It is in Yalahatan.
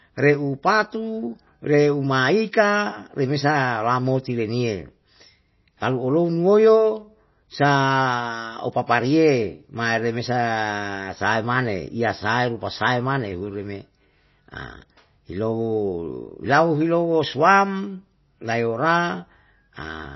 re'u pat, re'u maika, remesa lamoti laeniye. Kalau olou muoyo sa opapariye, mae remesa sae mane, ya sae rupa sae mane, huri me? ilo lau hilou osuwam nae yora